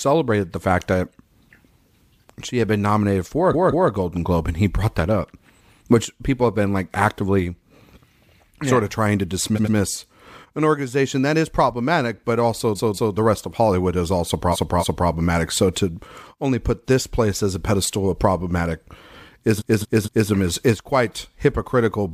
celebrated the fact that she had been nominated for a Golden Globe, and he brought that up, which people have been like actively yeah. sort of trying to dismiss an organization that is problematic, but also the rest of Hollywood is also problematic. So to only put this place as a pedestal of problematic is, is quite hypocritical